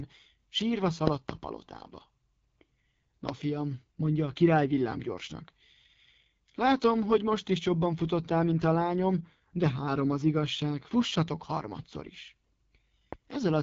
Sírva szaladt a palotába. Na, fiam, mondja a király villámgyorsnak. Látom, hogy most is jobban futottál, mint a lányom, de három az igazság, fussatok harmadszor is. Ezzel a